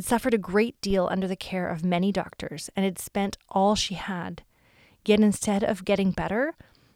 suffered a great deal under the care of many doctors and had spent all she had. Yet instead of getting better,